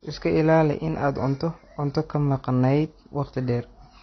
Iska ilaali in aad cunto cunto ka maqnayd wakhti dheer.